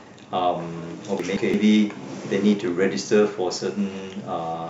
um okay maybe they need to register for certain uh